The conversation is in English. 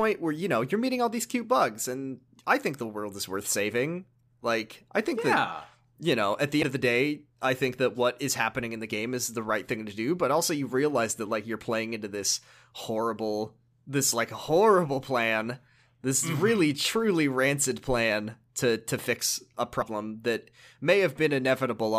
point where you know you're meeting all these cute bugs, and I think the world is worth saving. Like I think yeah. that you know at the of the day, I think that what is happening in the game is the right thing to do. But also you realize that like you're playing into this horrible, this like horrible plan, this mm-hmm. really truly rancid plan to to fix a problem that may have been inevitable